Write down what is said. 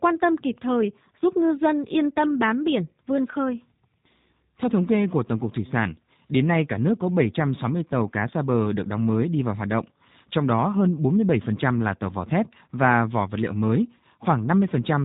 quan tâm kịp thời, giúp ngư dân yên tâm bám biển, vươn khơi. Theo thống kê của Tổng cục Thủy sản, đến nay cả nước có 760 tàu cá xa bờ được đóng mới đi vào hoạt động, trong đó hơn 47% là tàu vỏ thép và vỏ vật liệu mới, Khoảng 50%